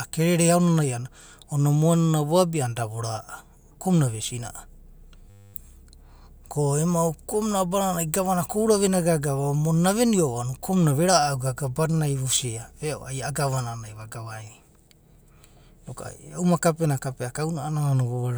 kerere aonanai ona monina voabia a'anana da vora’u uko muna vesina’a, ko enma uko muna abanarai gavana ka oura vena gaga aonanai aveniova a’ananai, uko muna ve ra’au gaga badinana vosia ai, a. a gava na a’anana vage venia ai e’u makape na kapea kauna’anana no vava